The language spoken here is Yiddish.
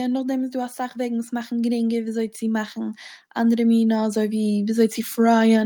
און נאכדעם איז דא אסאך וועגן וואס מאכן גרינגער ווי אזוי צו מאכן אנדערע מינע אזוי ווי ווי אזוי צו פרייען און ווי אזוי